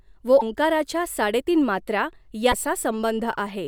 व ॐकाराच्या साडेतीन मात्रा असा संबंध आहे.